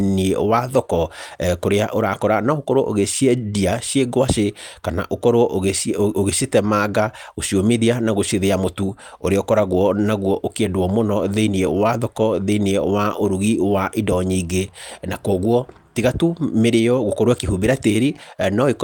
thĩ-inĩ wa thoko, kũrĩa ũrakora no ũkorwo ũgĩciendia ciĩ ngwacĩ, kana ũkorwo ũgĩcitemanga, gũciũmithia na gũcithĩa mũtu ũrĩa ũkoragwo naguo ũkĩendwo mũno thĩ-ini wa thoko, thĩ-inĩ wa ũrugi wa indo nyingĩ. Na kogwo, tiga tu mĩrĩĩo gũkorwo ĩkĩhumbĩra tĩĩri, no